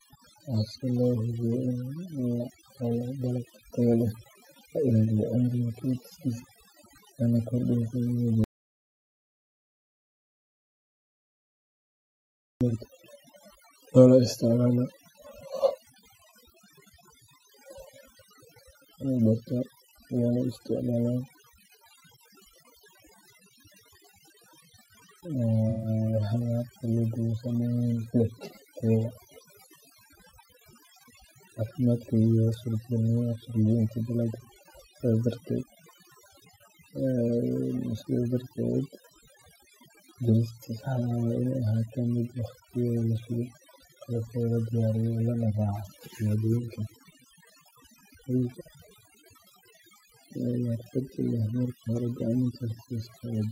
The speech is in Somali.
ah si loo hubiyo in la helo dalag tayo leh, la ilaaliyo cimriga kaydkiisa, lana kordhiyo faa’iidada beerto loona isticmaalo, waxaana habka loo gooyo saameyn weyn ku leh tayada, caafimaadka, iyo suurtagalnimada suuq-geynta dalagga. Sidaas darteed, jarista saxda ah waa inay ahaataa mid waqtigeeda la sugo, qalabkeeda la diyaariyo, lana raaco tallaabooyin nadiif iyo xirfad leh. Marka hore, go'aaminta waqtiga saxda ah ee